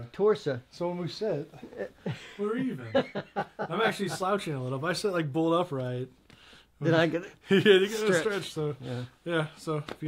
Torso. So when we sit, we're even. I'm actually slouching a little. If I sit like bolt upright, then I get it. yeah, you get stretch. a stretch. So yeah. yeah. So if you